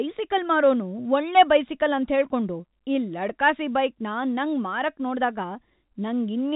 bicycle ಮಾರೋನು ಒಳ್ಳೆ bicycle ಅಂತ್ಹೇಳ್ಕೊಂಡು ಈ ಲಡ್ಕಾಸಿ ಬೈಕ್‌ನ ನಂಗ್ ಮಾರಕ್‌ ನೋಡ್ದಾಗ ನಂಗ್‌